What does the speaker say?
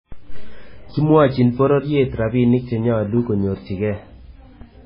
Kimwochin pororyeet rapinik chenyolu konyorchigei